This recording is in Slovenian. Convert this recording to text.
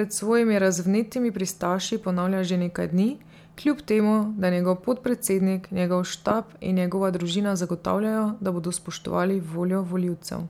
pred svojimi razvnetimi pristaši ponavlja že nekaj dni, kljub temu, da njegov podpredsednik, njegov štab in njegova družina zagotavljajo, da bodo spoštovali voljo volivcev.